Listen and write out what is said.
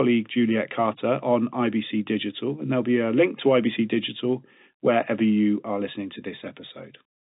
colleague Juliet Carter on IBC Digital, and there'll be a link to IBC Digital wherever you are listening to this episode.